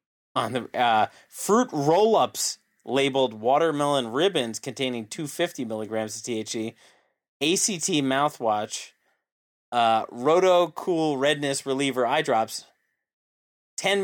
On the uh, fruit roll-ups labeled watermelon ribbons containing 250 milligrams of THC, ACT mouthwash, uh, Rohto Cool Redness Reliever eye drops, 10